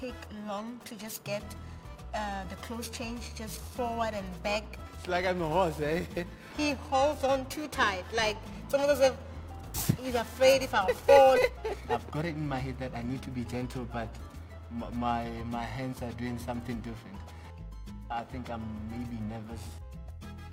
take long to just get uh, the clothes changed. just forward and back. It's like I'm a horse, eh? He holds on too tight. Like, it's almost as if he's afraid if i fall. I've got it in my head that I need to be gentle, but my, my hands are doing something different. I think I'm maybe nervous.